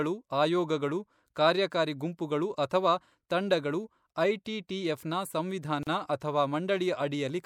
ಆಯೋಗಗಳು, ಕಾರ್ಯಕಾರಿ ಗುಂಪುಗಳು ಅಥವಾ ತಂಡಗಳು ಐಟಿಟಿಎಫ್ನ ಸಂವಿಧಾನ ಅಥವಾ ಮಂಡಳಿಯ ಅಡಿಯಲ್ಲಿ